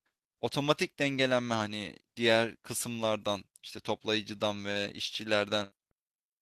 otomatik dengelenme hani diğer kısımlardan işte toplayıcıdan ve işçilerden